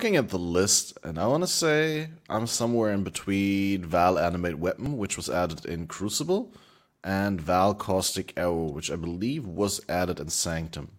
looking at the list, and I want to say I'm somewhere in between Vaal Animate Weapon, which was added in Crucible, and Vaal Caustic Arrow, which I believe was added in Sanctum.